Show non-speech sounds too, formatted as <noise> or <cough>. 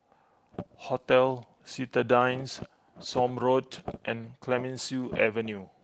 <noise> Hotel Citadines Somme Road and Clemenceau Avenue